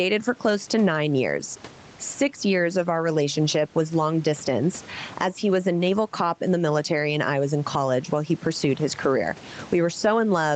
dated for close to nine years. Six years of our relationship was long distance, as he was a naval cop in the military and I was in college while he pursued his career. We were so in love,